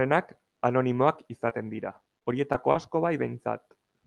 anonimoak izaten dira, horietako asko bai behintzat.